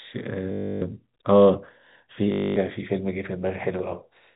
اه آه، في حاجة في فيلم جه في دماغي حلو أوي